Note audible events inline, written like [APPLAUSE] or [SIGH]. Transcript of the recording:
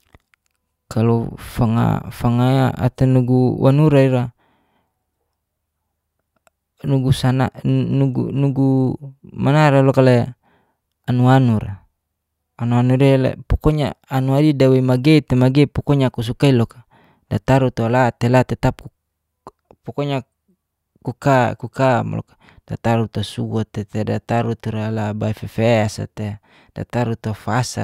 Kalu [HESITATION] fanga atanugu wanura ira nugusana [HESITATION] nugu manara lokale anuanuira anuanude la pokoknya anuaridawei magei tei magei pokoknya aku suka'i loka dataru toala tela tetap [UNINTELLIGIBLE] [HESITATION] pokoknya kuka kuka loka, dataru tusua loka dataru tuara baifefeesa tei, dataru tofasara